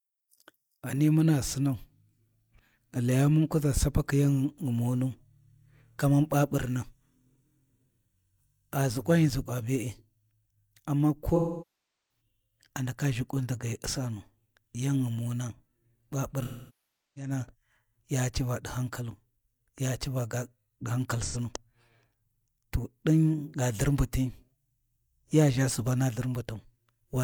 Ghani muna Sinau, ghi laya mun kuʒa sapakhi yan ghumunu, kaman baburna gha ʒikwan ghi ʒukwa be'e amma komiya andaka zhiƙuni daga ghi U’sanu yan ghumuna baburna wuyana ya civa di hankalu, ya civa ga ɗi hankalsunu to ɗin gha lhirbuti ya ʒha Subana lhirbutau wa